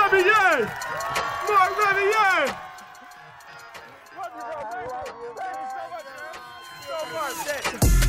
Love you, bro. Thank you so